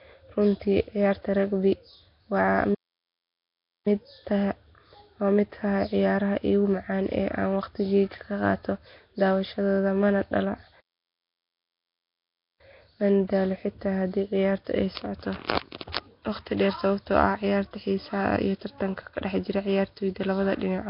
runtii ciyaarta rugby-du waxay ka mid tahay ciyaaraha iigu macaan ee aan waqtigayga ku qaato daawashadooda mana daalo xataa haddii ciyaartu ay socoto waqti dheer sababtoo ah xiisaha iyo tartanka ka dhex jira ciyaartoyda labada dhinac